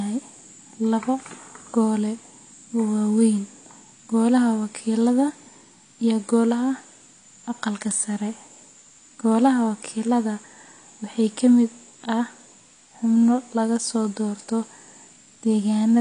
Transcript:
yahay labo gole oo waaweyn: Golaha Wakiilada iyo Golaha Aqalka Sare. Golaha Wakiilada waxaa ka mid ah xubno laga soo doorto deegaanada